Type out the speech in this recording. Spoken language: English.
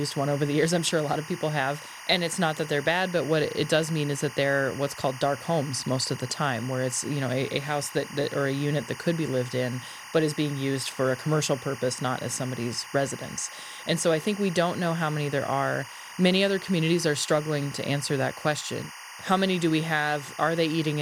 used one over the years. I'm sure a lot of people have. And it's not that they're bad, but what it does mean is that they're what's called dark homes most of the time, where it's, you know, a, a house that, that or a unit that could be lived in, but is being used for a commercial purpose, not as somebody's residence. And so I think we don't know how many there are. Many other communities are struggling to answer that question how many do we have? Are they eating